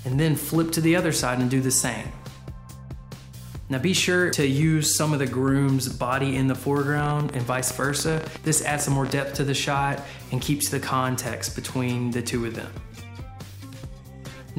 and then flip to the other side and do the same. Now be sure to use some of the groom's body in the foreground and vice versa. This adds some more depth to the shot and keeps the context between the two of them.